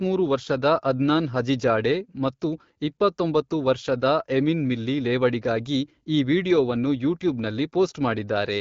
ವರ್ಷದ Adnan Hajizada ಮತ್ತು ಇಪ್ಪಂತ್ತೊಂಬತ್ತು ವರ್ಷದ ಎಮಿನ್ ಮಿಲ್ಲಿ ಲೇವಡಿಗಾಗಿ ಈ ವಿಡಿಯೋವನ್ನು ಯೂಟ್ಯೂಬ್ನಲ್ಲಿ ಪೋಸ್ಟ್ ಮಾಡಿದ್ದಾರೆ.